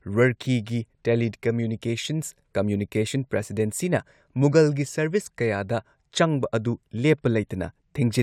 ꯔꯔꯀꯤꯒꯤ telecommunications communication ꯄ꯭ꯔꯁꯤꯗꯦꯟꯁꯤꯅ ꯃꯨꯒꯜꯒꯤ service ꯀꯌꯥꯗ ꯆꯪꯕ ꯑꯗꯨ ꯂꯦꯞꯄ ꯂꯩꯇꯅ ꯊꯤꯡꯖꯤꯟꯂꯦ